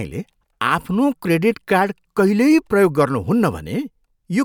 आफ्नो credit card कहिल्यै प्रयोग गर्नुहुन्न भने यो